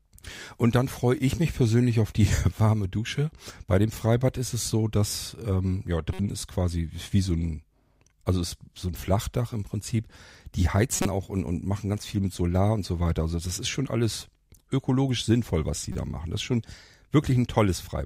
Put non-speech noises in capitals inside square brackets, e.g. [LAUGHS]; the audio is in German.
Und dann freue ich mich persönlich auf die [LAUGHS] warme Dusche. Bei dem Freibad ist es so, dass ähm, ja drin ist quasi wie so ein also ist so ein Flachdach im Prinzip. Die heizen auch und, und machen ganz viel mit Solar und so weiter. Also das ist schon alles ökologisch sinnvoll, was die da machen. Das ist schon wirklich ein tolles Freibad.